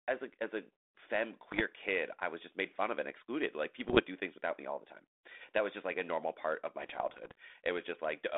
as a, as a, femme queer kid i was just made fun of and excluded like people would do things without me all the time that was just like a normal part of my childhood it was just like